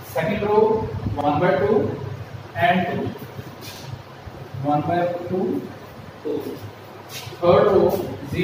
second row 1 by 2 and 2 1 by 2 two third row